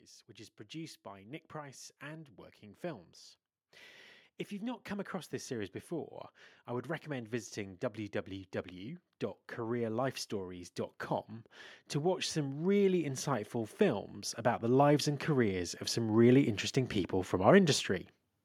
which is produced by Nick Price and Working Films. If you've not come across this series before, I would recommend visiting www.careerlifestories.com to watch some really insightful films about the lives and careers of some really interesting people from our industry.